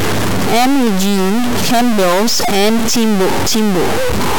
M A G Campbell's and Timbuk Timbuk